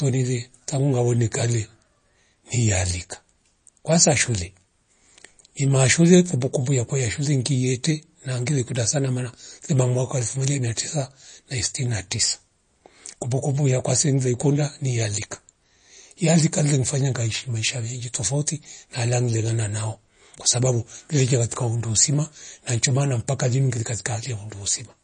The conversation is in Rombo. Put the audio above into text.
rile tangu ngawonika kalie miyalika kwanza shule, hima shule kumbukumbu yakuya shule ngi yete na ngile kunda sana maana fiba mwaka wa elfu moja miatisa na istini na tisa. Kumbukumbu ya kwanse vemkola niyalika yalika le mfanya ngaishi maisha venyi tafouti nalang lelera nao kwasabu viyertia katika undu usima na ndio maana lingi mringira likasi kalia hundu uzima